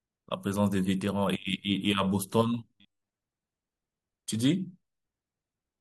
la présence des vétérans. Et, et, et à Boston, tu dis?